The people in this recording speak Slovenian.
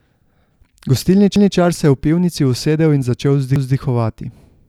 Gostilničar se je v pivnici usedel in začel vzdihovati.